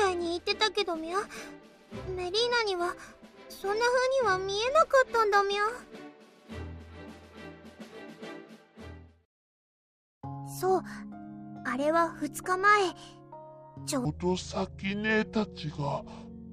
いに言ってたけどみゃメリーナにはそんな風には見えなかったんだみゃそうあれは2日前ちょうど先姉たちが